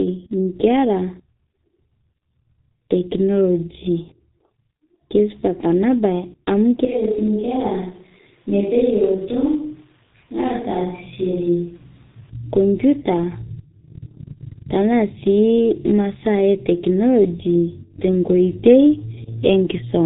nkera teknoloji. Kesupaat ana baye amu keretuu nkera meteiyeloto atasishore kompyuta tana sii masaa e teknoloji te nkotei enkisoma.